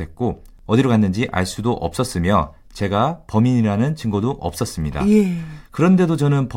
못했고 어디로 갔는지 알 수도 없었으며 제가 범인이라는 증거도 없었습니다. 예. 그런데도 저는